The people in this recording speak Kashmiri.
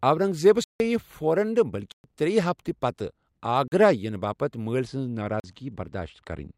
اورنگ زیبس پیٚیہِ فورن نہٕ بلكہِ ترٛیٚیہِ ہفتہٕ پتہٕ آگرا یِنہٕ باپتھ مٲلۍ سٕنز ناراضگی برداشت كرٕنۍ۔